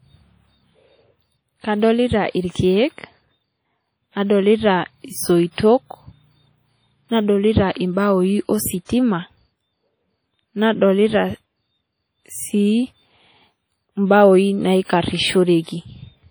Kadolita ilkieek, nadolita isoitok, nadolita imbaoii ositima, nadolita sii imbaoii naikarrishoreki.